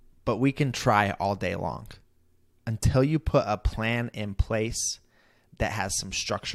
but we can try all day long. Until you put a plan in place that has some structure